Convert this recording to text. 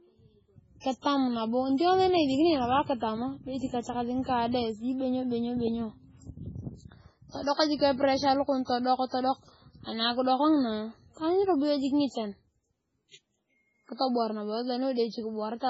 He nabo ngasaa na isiekinea iyo nabo akitam atamar kachakasi ngikatee benyo benyo benyo. todok jik epressure lokong tudok ani akidok ngina taanyu robo iyong jik ngichan. kitobuwor losibitar odiochichi